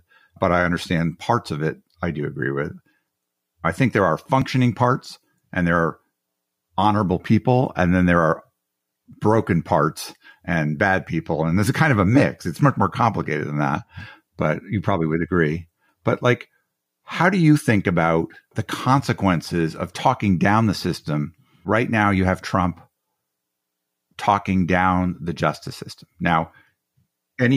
but i understand parts of it i do agree with i think there are functioning parts and there are honorable people and then there are broken parts and bad people. And there's a kind of a mix. It's much more complicated than that, but you probably would agree. But like, how do you think about the consequences of talking down the system? Right now, you have Trump talking down the justice system. Now, any